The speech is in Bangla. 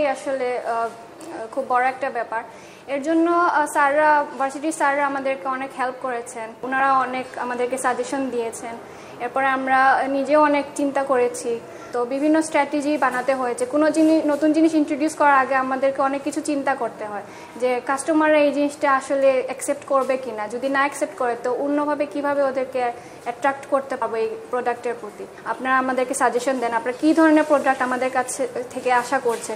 আসলে খুব বড় একটা ব্যাপার এর জন্য স্যাররা ভার্সিটির স্যাররা আমাদেরকে অনেক হেল্প করেছেন ওনারা অনেক আমাদেরকে সাজেশন দিয়েছেন এরপরে আমরা নিজেও অনেক চিন্তা করেছি তো বিভিন্ন স্ট্র্যাটেজি বানাতে হয়েছে কোনো জিনিস নতুন জিনিস ইন্ট্রোডিউস করার আগে আমাদেরকে অনেক কিছু চিন্তা করতে হয় যে কাস্টমাররা এই জিনিসটা আসলে অ্যাকসেপ্ট করবে কি না যদি না অ্যাকসেপ্ট করে তো অন্যভাবে কিভাবে ওদেরকে অ্যাট্রাক্ট করতে পারবো এই প্রোডাক্টের প্রতি আপনারা আমাদেরকে সাজেশন দেন আপনারা কী ধরনের প্রোডাক্ট আমাদের কাছে থেকে আশা করছেন